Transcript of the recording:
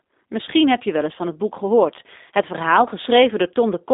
Misschien heb je wel eens van het boek gehoord. Het verhaal, geschreven door Tom de Kok,